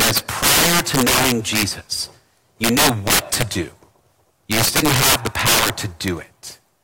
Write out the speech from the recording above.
says, prior to knowing Jesus, you knew what to do, you just didn't have the power to do it.